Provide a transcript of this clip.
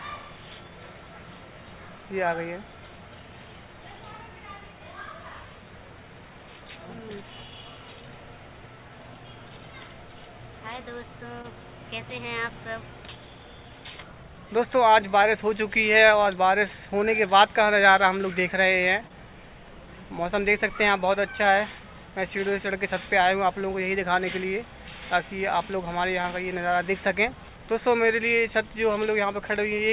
ये आ गई है दोस्तों कैसे हैं आप सब दोस्तों आज बारिश हो चुकी है और बारिश होने के बाद का नज़ारा हम लोग देख रहे हैं मौसम देख सकते हैं आप बहुत अच्छा है मैं सीढ़ों से चढ़ के छत पे आया हूँ आप लोगों को यही दिखाने के लिए ताकि आप लोग हमारे यहाँ का ये नज़ारा देख सकें दोस्तों मेरे लिए छत जो हम लोग यहाँ पर खड़े हुए हैं यही